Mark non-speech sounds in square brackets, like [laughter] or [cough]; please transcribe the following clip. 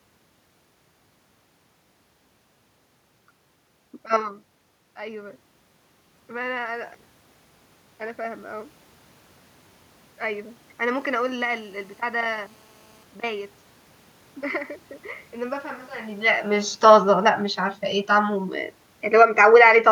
اه ايوه ما انا انا أنا فاهمه اه ايوه انا ممكن اقول لا ال- البتاع ده بايت [laughs] ان أنا بفهم مثلا ان لا مش طازه لا مش عارفه ايه طعمه م- اللي هو متعوده عليه